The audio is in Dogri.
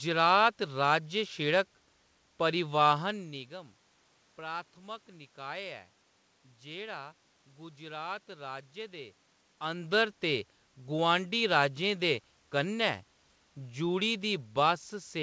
गुजरात राज्य सिड़क परिवहन निगम प्राथमक निकाय ऐ जेह्‌‌ड़ा गुजरात राज्य दे अंदर ते गुआंढी राज्यें दे कन्नै जुडी दी बस्स